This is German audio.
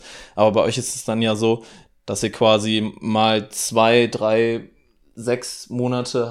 Aber bei euch ist es dann ja so, dass ihr quasi mal zwei, drei, sechs Monate